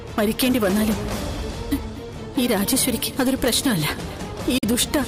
മരിക്കേണ്ടി വന്നാലും ഈ രാജേശ്വരിക്ക് അതൊരു പ്രശ്നമല്ല ഈ ദുഷ്ട